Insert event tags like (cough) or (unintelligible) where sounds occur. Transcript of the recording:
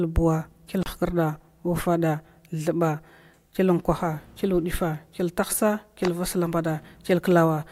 buwa, kyil hkrda, (unintelligible) kyil ufada, (unintelligible) kyil thuba, kyil unkwaha, kyil udifa, kyil thsa kyil vasl ambada, kyil klawa,